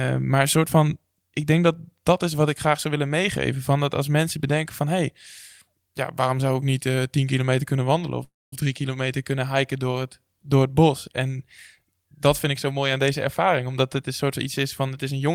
Eh, maar een soort van, ik denk dat dat is wat ik graag zou willen meegeven. Van dat als mensen bedenken van, hé, hey, ja, waarom zou ik niet uh, eh, 10 kilometer kunnen wandelen of 3 kilometer kunnen hiken door het, door het bos? En dat vind ik zo mooi aan deze ervaring, omdat het een soort iets is van, het is een